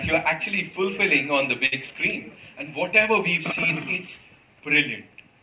you're actually fulfilling on the big screen. And whatever we've seen, it's brilliant.